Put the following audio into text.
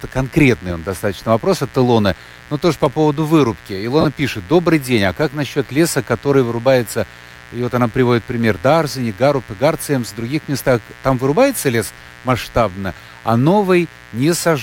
конкретный он достаточно вопрос от Илоны, но тоже по поводу вырубки. Илона пишет, добрый день, а как насчет леса, который вырубается и вот она приводит пример Дарзани, Гарупы, Гарциемс, с других местах. Там вырубается лес масштабно, а новый не